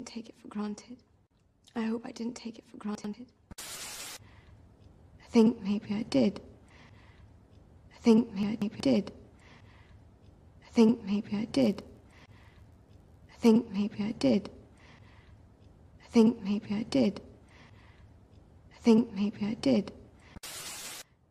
take it for granted. I hope I didn't take it for granted. I think maybe I did. I think maybe I did. I think maybe I did. I think maybe I did. I think maybe I did. I think maybe I did